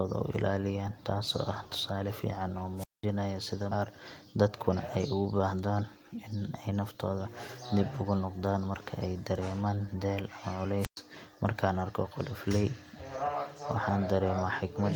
u ilaaliyaan, taasoo ah tusaale fiican oo muujinaya sida qaar dadkuna ay uga baahdaan in ay naftooda dib ugu noqdaan marka ay dareemaan daal ama culeys. Markaan arko qolofoley, waxaan dareemaa xikmad